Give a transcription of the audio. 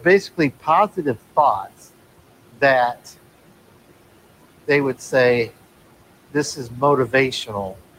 basically positive thoughts that they would say this is motivational.